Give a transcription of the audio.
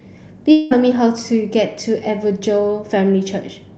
please tell me how to get to Evangel Family Church